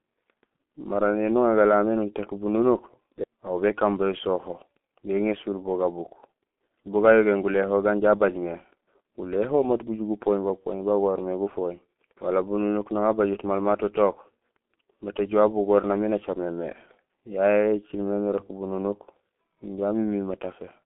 mara éni uŋar galamé nutéék bununuk, aw békaan bo ésoho, béŋésul bo gabugoor, bugayogéén guléhol anja abay mé. Guléhool mat guju gupooñ bapoñé ban guwarmé gupooñ. Wala bununuk nang abajut maal ma totook, mat uju abugoor nang miin nacaméén mé; yayé écimé nirok bununuk inja amimiir matafé.